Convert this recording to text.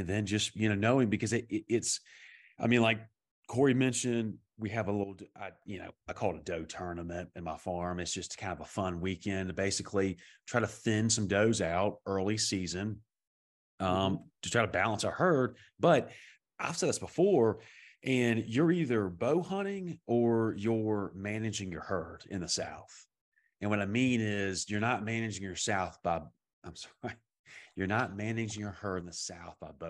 then just, you know, knowing because it, it, it's, I mean, like Cory mentioned, we have a little, I, you know, I call it a doe tournament in my farm. It's just kind of a fun weekend to basically try to thin some does out early season um, mm-hmm. to try to balance our herd. But I've said this before, and you're either bow hunting or you're managing your herd in the South. And what I mean is you're not managing your South by, I'm sorry, you're not managing your herd in the South by bow